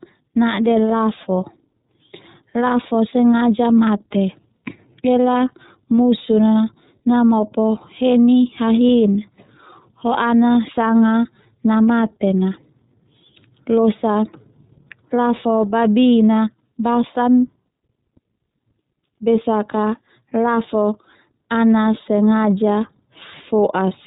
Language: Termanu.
na'de lafo, lafo sengaja mate ela musuna namopo heni hahin ho ana sanga namaten a losa lafo babin a basan besak a lafo ana sengaja foa